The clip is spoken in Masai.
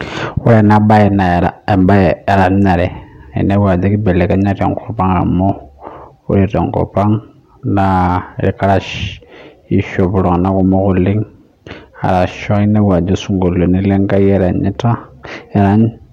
Ore ena mbae enkatin are adol Ajo kibelekenye tenkop ang amu ore tenkop naa orkarash eShop iltung'ana kumok oleng ashu enepu Ajo sinkoliotin lenkai eranyita